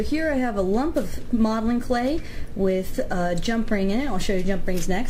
here I have a lump of modeling clay with a jump ring in it. I'll show you jump rings next.